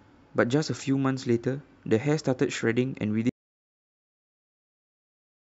but just A few months later the hair started shedding and within